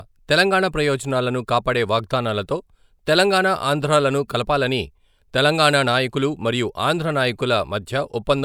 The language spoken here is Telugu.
తెలంగాణ ప్రయోజనాలను కాపాడే వాగ్దానాలతో తెలంగాణా, ఆంధ్రాలను కలపాలని తెలంగాణ నాయకులు మరియు ఆంధ్ర నాయకుల మధ్య ఒప్పందం